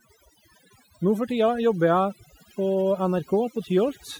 Nå for tida jobber jeg på NRK, på Tyholt.